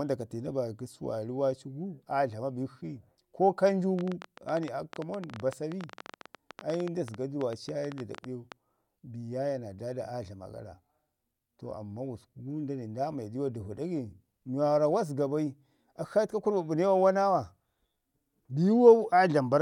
nda katina ba kə suwaari waari gu aa dlama bikshi, ko kanju gu ani a kkəmən basa bi? Ai nda zəga duwaaci yaye nda dakɗau yaya naa dada aa dlama gara. To amma gusku nda ni nda me diwa dəvu ɗagai waarra wa zəga bai. Akshi aa təka tərrɓaɓəne wa wana wa. Biwu aa dlama